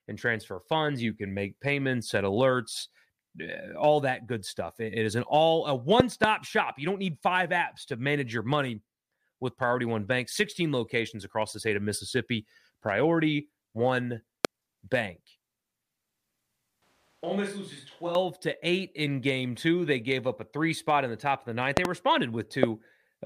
and transfer funds. You can make payments, set alerts, uh, all that good stuff. It is an all a one-stop shop. You don't need five apps to manage your money with Priority One Bank. 16 locations across the state of Mississippi. Priority One Bank. Ole Miss loses 12 to 8 in game two. They gave up a three spot in the top of the ninth. They responded with two